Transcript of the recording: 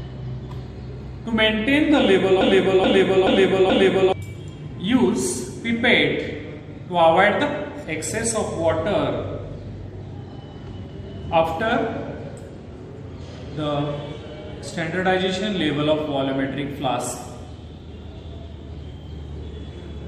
maintain the level use pipette to avoid the excess of water after the standardization level of volumetric flask.